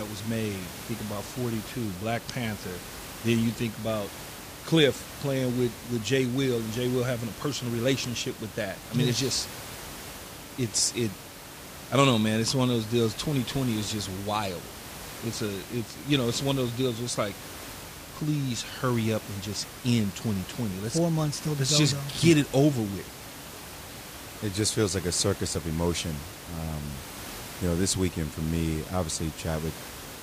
was made. You think about 42, Black Panther. Then you think about Cliff playing with, with Jay Will and Jay Will having a personal relationship with that. I mean, yes. it's just, it's, it, I don't know, man. It's one of those deals. 2020 is just wild. It's a, it's, you know, it's one of those deals it's like, please hurry up and just end 2020. Let's four months till just though. get it over with. It just feels like a circus of emotion. Um, you know, this weekend for me, obviously Chadwick,